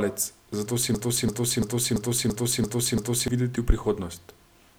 zato si in videti v prihodnost.